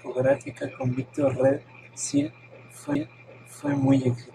discográfica con Victor Red Seal fue muy exitosa.